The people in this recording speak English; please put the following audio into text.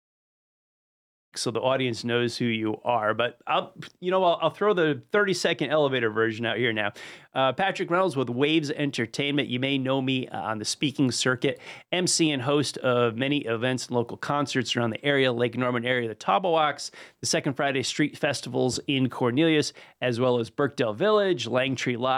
interview you next week, so the audience knows who you are." But I'll, you know, I'll, I'll throw the thirty second elevator version out here now. Uh, Patrick Reynolds with Waves Entertainment. You may know me uh, on the speaking circuit, MC and host of many events and local concerts around the area, Lake Norman area, the Tobowocs, the Second Friday Street Festivals in Cornelius, as well as Birkdale Village, Langtree Live